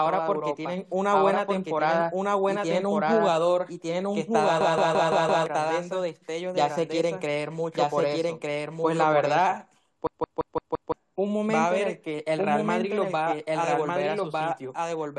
toda Europa. Ahora porque tienen una buena temporada y tienen un jugador que está dando grandeza, ya se quieren creer mucho por eso. Pues la verdad, un momento en el que el Real Madrid los va a devolver a su sitio,